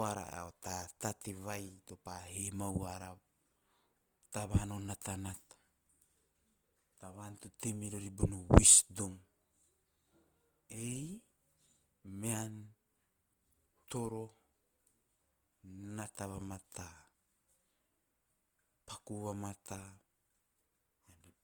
koara ae o tatate nai topa he nimao ara o tavan or natanata, a tavon to tei merori bono wisdom. Ei mean toro nata vamata, paku vamata ean re